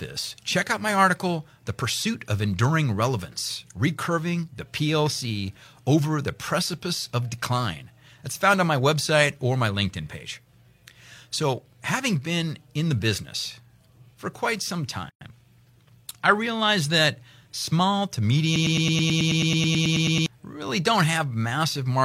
this, check out my article, The Pursuit of Enduring Relevance Recurving the PLC Over the Precipice of Decline. That's found on my website or my LinkedIn page. So, having been in the business for quite some time, I realized that small to medium really don't have massive